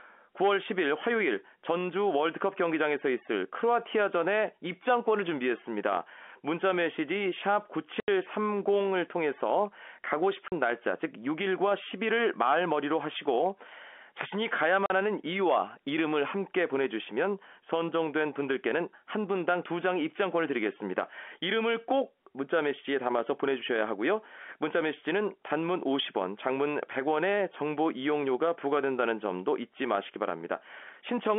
9월 10일 화요일 전주 월드컵 경기장에서 있을 크로아티아전에 입장권을 준비했습니다. 문자 메시지 9730을 통해서 가고 싶은 날짜, 즉 6일과 10일을 말머리로 하시고 자신이 가야만 하는 이유와 이름을 함께 보내주시면 선정된 분들께는 한 분당 두 장 입장권을 드리겠습니다. 이름을 꼭 문자 메시지에 담아서 보내주셔야 하고요. 문자 메시지는 단문 50원, 장문 100원의 정보 이용료가 부과된다는 점도 잊지 마시기 바랍니다. 신청은